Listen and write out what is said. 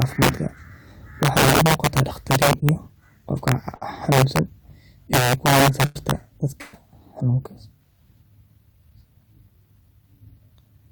caafimadkah waxa na iimuuqata taqtariin iyo qoofka xanunsan ee ay kuwadan sarirta qofka xanunkas